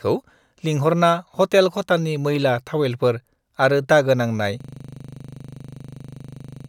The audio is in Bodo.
लिंहरना हटेल खथानि मैला थावेलफोर आरो दागो नांनाय